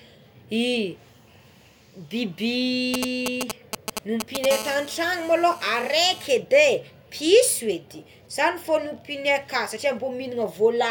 I biby nompiagnay tan-trano maloha araiky edé piso edy zagny fogna nompianay kany satria mba mihinana voalavo